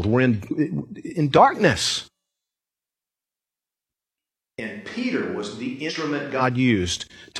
were in, in darkness. And Peter was the instrument God used